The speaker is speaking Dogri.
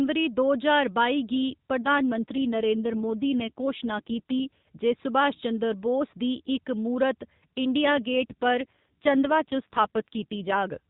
जनवरी दो ज्हार बाई गी, प्रधान मंत्री नरेंद्र मोदी ने घोशना कीती जे सुभाष चंद्र बोस दी इक मूरत इंडिया गेट पर चंदवा च स्थापत कीती जाह्‌‌ग।